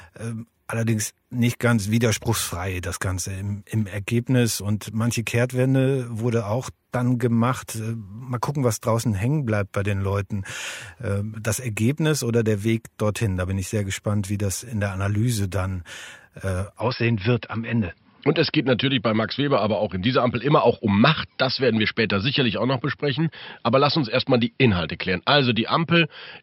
Ähm, allerdings nicht ganz widerspruchsfrei, das Ganze im, im, Ergebnis. Und manche Kehrtwende wurde auch dann gemacht. Äh, mal gucken, was draußen hängen bleibt bei den Leuten. Ähm, das Ergebnis oder der Weg dorthin, da bin ich sehr gespannt, wie das in der Analyse dann äh, aussehen wird am Ende. Und es geht natürlich bei Max Weber, aber auch in dieser Ampel immer auch um Macht. Das werden wir später sicherlich auch noch besprechen. Aber lass uns erstmal die Inhalte klären. Also die Ampel